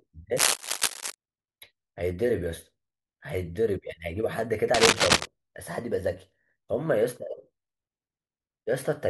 بالذات هيتضرب يا اسطى هيتضرب يعني هيجيبوا حد كده عليه يضربه بس حد يبقى ذكي هم يا اسطى يا اسطى